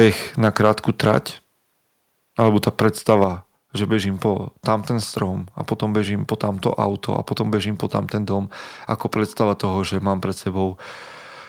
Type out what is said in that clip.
beh na krátku trať, alebo tá predstava že bežím po tamten strom a potom bežím po tamto auto a potom bežím po tamten dom, ako predstava toho, že mám pred sebou